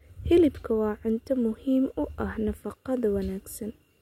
Hilibku waa cunto muhiim u ah nafaqada wanaagsan.